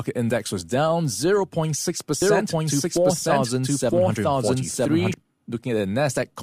market index was down 0.6% to 4,743. Looking at the Nasdaq